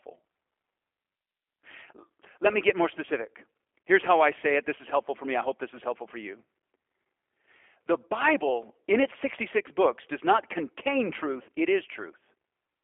helpful. Let me get more specific. Here's how I say it. This is helpful for me. I hope this is helpful for you. The Bible, in its 66 books, does not contain truth, it is truth.